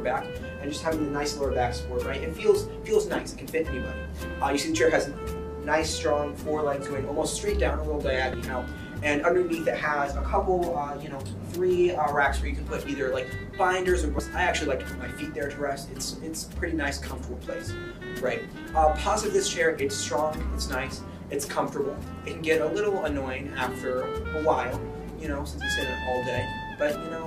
back and just having the nice lower back support, right? It feels feels nice. It can fit anybody. Uh, you see the chair has nice strong four legs going almost straight down, a little diagonally out and underneath it has a couple, uh, you know, three uh, racks where you can put either like binders or books. I actually like to put my feet there to rest. It's it's a pretty nice, comfortable place, right? Uh, positive this chair, it's strong, it's nice, it's comfortable. It can get a little annoying after a while, you know, since you sit in it all day, but you know,